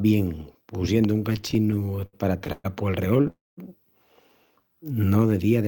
bien pusiendu un cachinu esparatrapu alreol no devía de